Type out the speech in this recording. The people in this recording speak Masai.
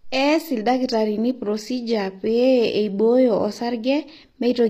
ees ildakitarini procedure pee eibooyo osarge meitoki